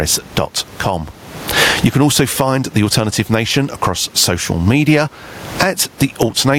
You can also find The Alternative Nation across social media at The Alt